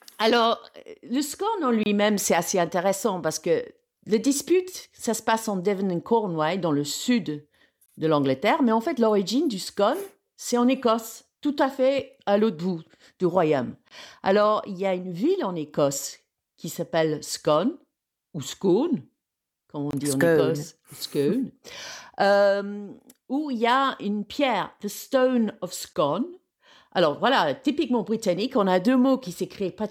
alors, le scorn en lui-même, c'est assez intéressant parce que les dispute ça se passe en Devon and Cornwall, dans le sud de l'Angleterre, mais en fait l'origine du scone, c'est en Écosse, tout à fait à l'autre bout du royaume. Alors il y a une ville en Écosse qui s'appelle Scone ou Scone, comme on dit en Écosse, Scone, euh, où il y a une pierre, the Stone of Scone. Alors voilà, typiquement britannique, on a deux mots qui s'écrivent